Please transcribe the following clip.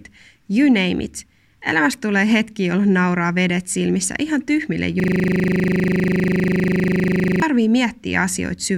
you name it – Elämässä tulee hetki, jolloin nauraa vedet silmissä ihan tyhmille tarvii miettiä asioita